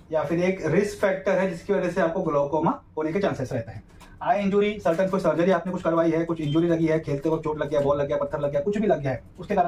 या फिर एक रिस्क फैक्टर है जिसकी वजह से आपको ग्लोकोमा होने के चांसेस रहते हैं आई इंजुरी सर्टन कोई सर्जरी आपने कुछ करवाई है कुछ इंजुरी लगी है खेलते वक्त चोट लग गया बॉल लग गया पत्थर लग गया कुछ भी लग गया है उसके कारण